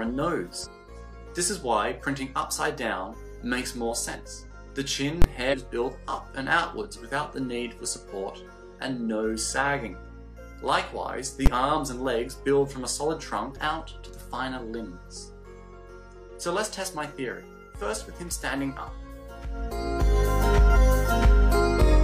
and nose. This is why printing upside down makes more sense. The chin, hair build up and outwards without the need for support and no sagging. Likewise, the arms and legs build from a solid trunk out to the finer limbs. So let's test my theory, first with him standing up.